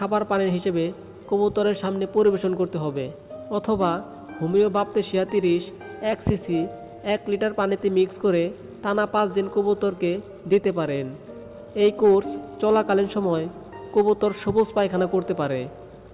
খাবার পানির হিসেবে কবুতরের সামনে পরিবেশন করতে হবে অথবা হোমিও বাপ্তেশিয়া তিরিশ এক সিসি এক লিটার পানিতে মিক্স করে টানা পাঁচ দিন কবুতরকে দিতে পারেন এই কোর্স চলাকালীন সময় কবুতর সবুজ পায়খানা করতে পারে